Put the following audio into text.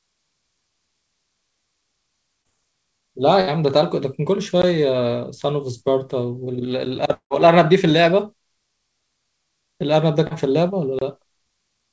لا يا عم ده تعال ده كان كل شويه سان اوف سبارتا والارنب والارنب دي في اللعبه الارنب ده كان في اللعبه ولا لا